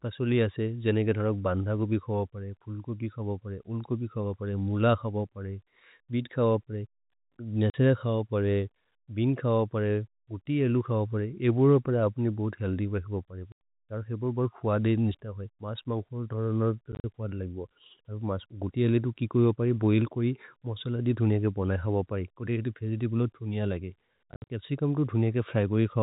पसलि असे। जनेइ धरक् बन्ध को भि खव परे। फुल्को भि खव परे, उन्को भि खव परे, मुल खव परे, बीत् खव परे। नेसेर खव परे, बेअन् खव परे। गुत्ति एलु खव परे, ए बुर् अपरे अप्ने बोद् हेअल्थ्य् भि खव परे।